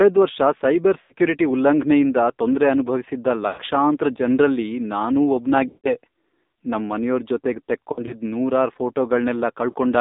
ಕಳೆದ್ವರ್ಷ cyber security ಉಲ್ಲಂಘ್ನೆಯಿಂದ ತೊಂದ್ರೆ ಅನುಭವ್ಸಿದ್ದ ಲಕ್ಷಾಂತ್ರ ಜನ್ರಲ್ಲಿ ನಾನೂ ಒಬ್ನಾಗಿದ್ದೆ, ನಮ್ ಮನೆಯೋರ್ ಜೊತೆಗ್ ತೆಕ್ಕೊಂಡಿದ್ ನೂರಾರ್ ಫೋಟೋಗಳ್ನೆಲ್ಲ ಕಳ್ಕೊಂಡಾಗ